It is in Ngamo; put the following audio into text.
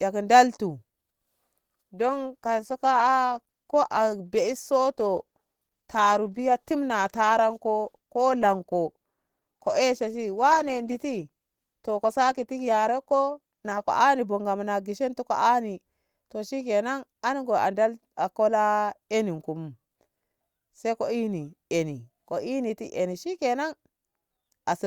yak daltu don kai so ka'a ko a be'e soto ka rubiya tum na taranko ko lanko ko esha se wane nditi to ko sake ki ti yare ko na ko a'ano bo Ngamo na gishenntiko ani to shike nan ango ani- dal- akola eni kommu sai ko eni ko eniti ene shike nan